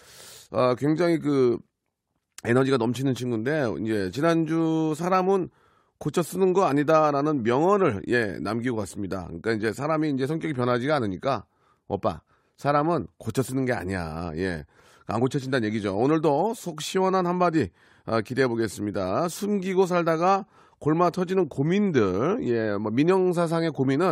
아, 굉장히 그 에너지가 넘치는 친구인데 이제 지난주 사람은 고쳐 쓰는 거 아니다라는 명언을 예 남기고 갔습니다. 그러니까 이제 사람이 이제 성격이 변하지가 않으니까 오빠 사람은 고쳐 쓰는 게 아니야. 예. 그러니까 안 고쳐진다는 얘기죠. 오늘도 속 시원한 한마디 아, 기대해 보겠습니다. 숨기고 살다가 골마 터지는 고민들, 예, 뭐 민영사상의 고민은